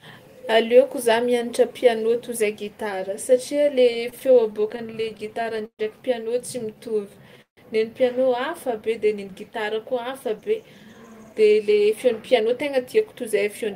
Aleoko za mianatra piano toy zay gitara satria le feo aboakan'le gitara ndraiky piano tsy mitovy, ny an'ny piano hafa be de ny an'ny gitara koa hafa be; de le feon'ny piano tegna tiako toy zay feon'ny